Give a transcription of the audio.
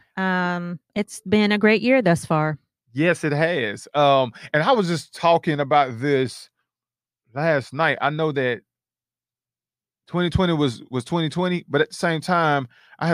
Um, it's been a great year thus far. Yes, it has. Um, and I was just talking about this last night. I know that 2020 was was 2020, but at the same time, I had